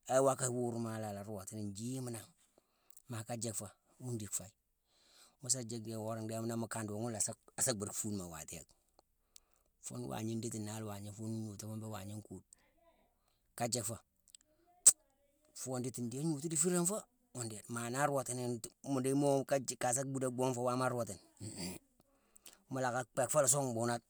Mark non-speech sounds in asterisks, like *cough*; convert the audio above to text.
awaka iwurma la a la rootini. Njiima nangh. Maa ka jiick fo, ghune ndick faye. Mu jiick-jick wora ndéé ni mu kando, ghuna asa- asda bhiri fune mo watéék. Fune waagna nditi nala waagna fune gnootu fune bééghine wagna nkuude. Ka jiick fo, *noise* foo nditi ndééne gnoju la i funangh fo, ghune ndéé. Ma naa rootini mu mo ka jiick-kasa bhuudame, bhuughune fo nangh wama arootini. *noise* *unintelligible* Mu la bhéck fo la song, mbhuughune